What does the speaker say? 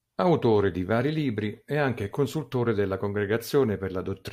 Autore di vari libri, è anche consultore della Congregazione per la Dottrina